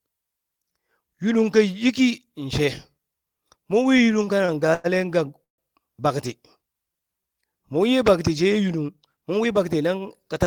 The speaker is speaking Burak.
yunuŋ ka yiki inshe monwi yunuŋ kanan galen gak bakti mowiye bakti sheye yunuŋ wi bakti nan ka